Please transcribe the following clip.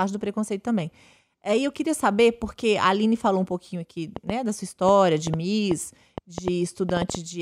parte do preconceito também. É, e eu queria saber, porque a Aline falou um pouquinho aqui, né, da sua história de Miss, de estudante de